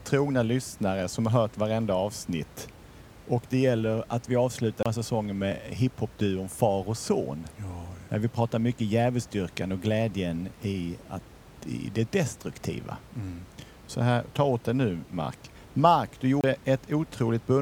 trogna lyssnare som har hört varenda avsnitt. Och det gäller att vi avslutade förra säsongen med hiphopduon Far och Son. Ja, där vi pratar mycket djävulsdyrkan och glädjen i, att, i det destruktiva. Mm. Så här, ta åt det nu, Mark. Mark, du gjorde ett otroligt